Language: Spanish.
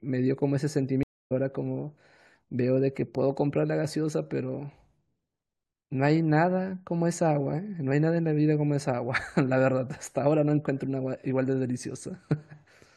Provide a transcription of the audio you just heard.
me dio como ese sentimiento ahora como veo de que puedo comprar la gaseosa, pero no hay nada como esa agua, ¿eh? No hay nada en la vida como esa agua, la verdad. Hasta ahora no encuentro una agua igual de deliciosa.